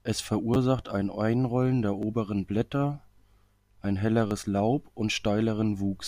Es verursacht ein Einrollen der oberen Blätter, ein helleres Laub und steileren Wuchs.